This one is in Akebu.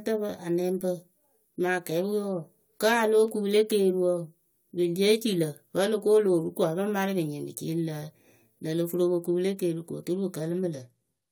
tǝpǝ anɛŋpǝ mɨ akɛɛpǝ we wǝǝ ka lóo kuŋ pɨ le keeriwǝǝ pɨ lée ci lǝ̈ vǝ́ o lo ko o loh ru ko ǝ pɨŋ marɨ pɨ nyɩŋ pɨ ci ŋ lǝ lǝ o lo furu opo ko pɨle keeri ko oturu pɨ kǝlɨ mɨ lǝ.